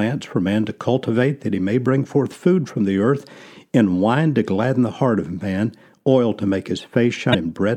plants for man to cultivate, that he may bring forth food from the earth, and wine to gladden the heart of man, oil to make his face shine, and bread